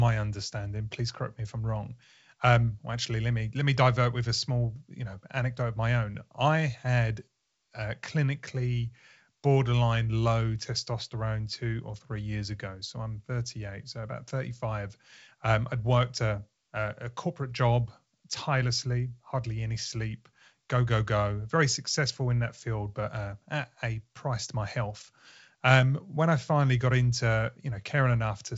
my understanding. Please correct me if I'm wrong. Um, well, actually, let me let me divert with a small, you know, anecdote of my own. I had uh, clinically borderline low testosterone two or three years ago. So I'm 38, so about 35. Um, I'd worked a, a, a corporate job tirelessly, hardly any sleep, go go go. Very successful in that field, but uh, at a price to my health. Um, when I finally got into, you know, caring enough to